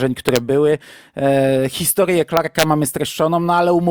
które były. E, historię Clarka mamy streszczoną, no ale umówmy